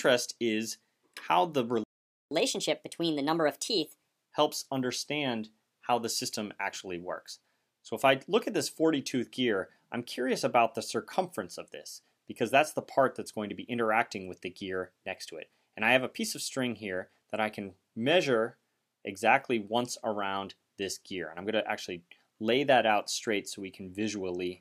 interest is how the relationship between the number of teeth helps understand how the system actually works. So if I look at this 40-tooth gear, I'm curious about the circumference of this because that's the part that's going to be interacting with the gear next to it. And I have a piece of string here that I can measure exactly once around this gear. And I'm going to actually lay that out straight so we can visually